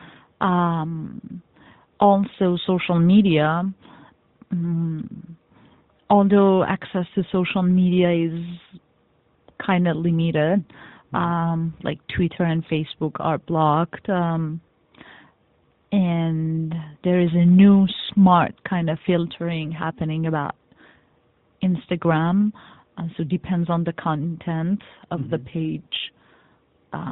Um, also, social media. Mm, although access to social media is kind of limited, mm. um, like Twitter and Facebook are blocked. Um, and there is a new smart kind of filtering happening about Instagram. Uh, so depends on the content of mm-hmm. the page um,